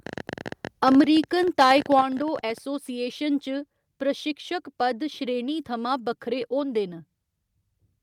American taekwondo association च, प्रशिक्षक पद श्रेणी थमां बक्खरे होंदे न।